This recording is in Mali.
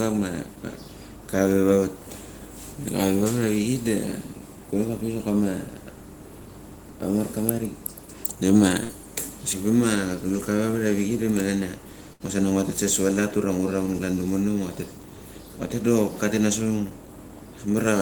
ma kave va vat. Da kave vavat avichei da, paim ga apichei sok kama amarka marik. Dema asik pema kulelka ve va vat avichei de ma lania ngusa ngua tet sava lat ura nga raun klan dumono ma ngaia tet. ngua tet dok katet nasorango. Ambas mamar ia